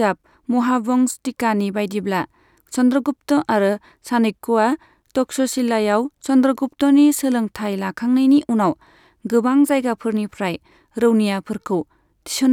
महावंश टिकानि बायदिब्ला, चन्द्रगुप्त आरो चाणक्यया तक्ष'शिलायाव चन्द्रगुप्तनि सोलोंथाय लाखांनायनि उनाव गोबां जायगाफोरनिफ्राय रौनियाफोरखौ थिसन्ना